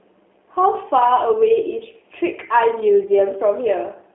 how far away is Trick Eye Museum from here